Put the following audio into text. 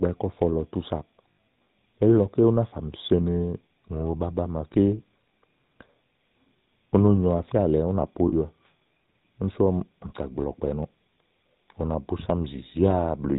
gbɛ́ kɔ ɔ̀fɔ lɔ tú sàà elílɔké ú náa fà mì sene ùŋò baba màaké ú nó nyo afíà lèeɔwɛ, ú nà pó oyowɛ. Úni sú ɔmi ɔ̀mi tà gblɔ ɔ̀kpɛ nɔɔ, U na bù úsami zìzíà blù